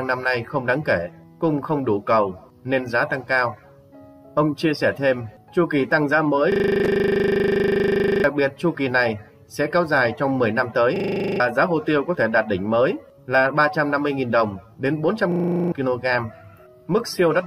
năm nay không đáng kể, cung không đủ cầu nên giá tăng cao. Ông chia sẻ thêm, chu kỳ tăng giá mới Đặc biệt chu kỳ này sẽ kéo dài trong 10 năm tới và giá hồ tiêu có thể đạt đỉnh mới là 350.000 đồng đến 400.000 kg. Mức siêu đắt